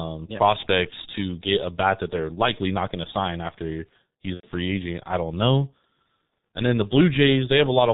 um, yeah. prospects to get a bat that they're likely not going to sign after he's free agent. I don't know. And then the Blue Jays, they have a lot of